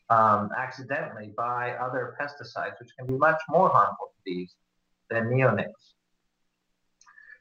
um, accidentally by other pesticides, which can be much more harmful to bees than neonics.